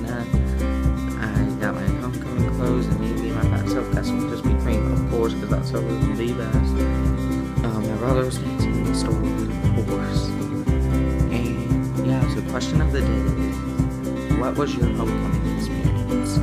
done, I got my homecoming clothes, and me being my by myself got some Krispy Kreme, of course, because that's over from Levi's. Um, my brother was dancing in the store, of course. And yeah, so question of the day what was your homecoming experience?